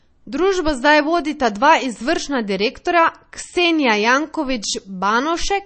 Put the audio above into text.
Družbo zdaj vodita dva izvršna direktorja, Ksenija Jankovič Banovšek